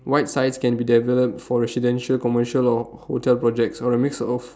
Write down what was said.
white sites can be developed for residential commercial or hotel projects or A mix of